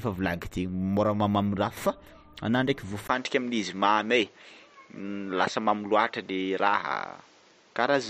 efa volaniko teo môra mahamamy raha fa anà ndraiky voafandriky amin'izy mamy ai, m- lasa mamy loàtra le raha, karaha